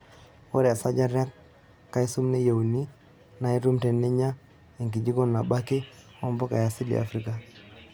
Ore esajata e kalsium nayieunoi naa itum teninya enkijiko nabo ake oompuka e asili e Afrika.